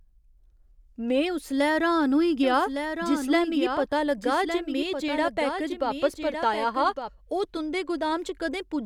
में उसलै र्हान होई गेआ जिसलै मिगी पता लग्गा जे में जेह्ड़ा पैकेज वापस परताया हा ओह् तुं'दे गोदाम च कदें